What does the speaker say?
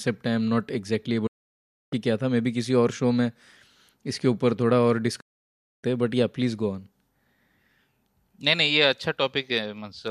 concept है I am not exactly able कि क्या था मे बी किसी और शो में इसके ऊपर थोड़ा और डिस्कशन हैं बट या प्लीज़ गो ऑन नहीं नहीं ये अच्छा टॉपिक है